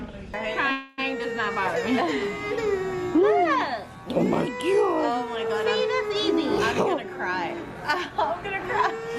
Crying does not bother me. oh my god. Oh my god. I'm I'm gonna cry. I'm gonna cry.